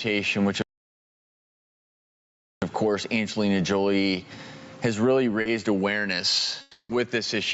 mutation, which of course Angelina Jolie has really raised awareness with this